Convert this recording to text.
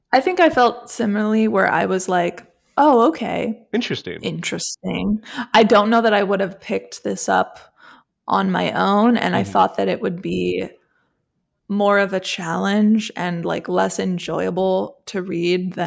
I think I felt similarly where I was like, oh, okay. Interesting. Interesting. I don't know that I would have picked this up on my own. And mm-hmm. I thought that it would be more of a challenge and like less enjoyable to read than